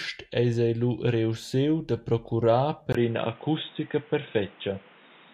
eis ei lu reussiu da procurar per ina acustica perfetga.